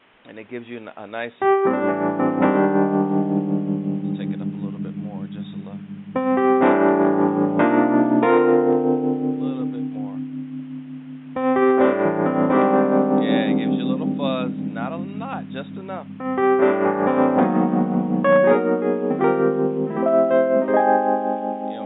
And it gives you a nice. Let's take it up a little bit more, just a little. not a lot, just enough. You know what I'm